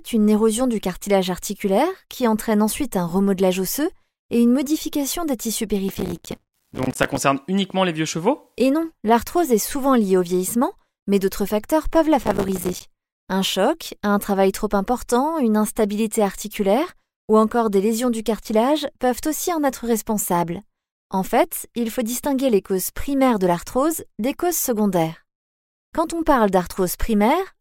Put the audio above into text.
une érosion du cartilage articulaire qui entraîne ensuite un remodelage osseux et une modification des tissus périphériques. Donc ça concerne uniquement les vieux chevaux Et non, l'arthrose est souvent liée au vieillissement, mais d'autres facteurs peuvent la favoriser. Un choc, un travail trop important, une instabilité articulaire ou encore des lésions du cartilage peuvent aussi en être responsables. En fait, il faut distinguer les causes primaires de l'arthrose des causes secondaires. Quand on parle d'arthrose primaire,